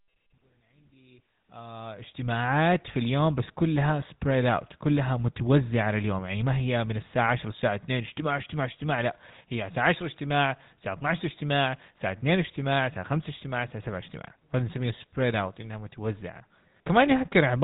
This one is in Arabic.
نقول انا عندي آه اجتماعات في اليوم بس كلها سبريد اوت كلها متوزعه على اليوم يعني ما هي من الساعه 10 للساعه 2 اجتماع اجتماع اجتماع لا هي الساعه 10 اجتماع الساعه 12 اجتماع الساعه 2 اجتماع الساعه 5 اجتماع الساعه 7 اجتماع فهذا نسميه سبريد اوت انها متوزعه كمان يهكر